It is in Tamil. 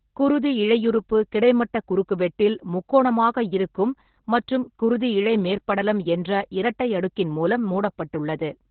குருதி இழையுறுப்பு கிடைமட்ட குறுக்கு வெட்டில் முக்கோணமாக இருக்கும் மற்றும் குருதி இழை மேற்படலம் என்ற இரட்டை அடுக்கின் மூலம் மூடப்பட்டுள்ளது.